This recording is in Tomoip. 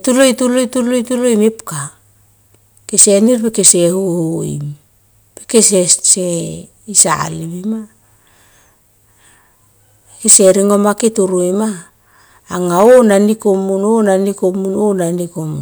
tuloi tuloi tuloi tuloi mepka kese nir pe se ho ho i pekese salim mi ma. Kese ringo make toroi ma anga oh nani komun oh nani komun.